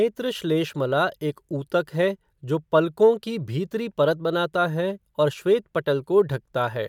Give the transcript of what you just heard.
नेत्र श्लेष्मला एक ऊतक है जो पलकों की भीतरी परत बनाता है और श्वेतपटल को ढकता है।